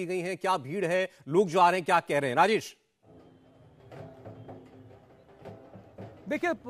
की गई हैं क्या भीड़ है लोग जो आ रहे हैं क्या कह रहे हैं राजेश देखिए